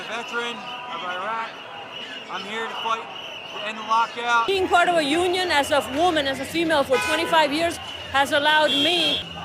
a veteran of Iraq. I'm here to fight to end the lockout. Being part of a union as a woman, as a female for 25 years has allowed me